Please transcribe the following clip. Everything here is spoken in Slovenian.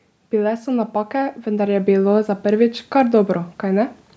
Bile so napake, vendar je bilo za prvič kar dobro, kajne?